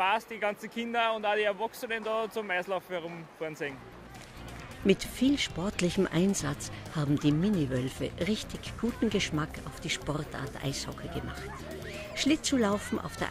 Spaß, die ganzen Kinder und auch die Erwachsenen da zum Eislaufen herumfahren sehen. Mit viel sportlichem Einsatz haben die Miniwölfe richtig guten Geschmack auf die Sportart Eishockey gemacht. Schlittschuhlaufen auf der